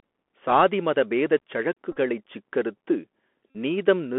சாதிமத பேதச் சழக்குகளைச் சிக்கறுத்து நீதம்